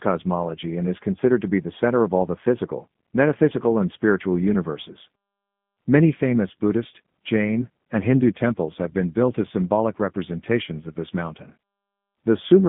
cosmology and is considered to be the center of all the physical, metaphysical and spiritual universes. Many famous Buddhist, Jain, and Hindu temples have been built as symbolic representations of this mountain. The Sumeru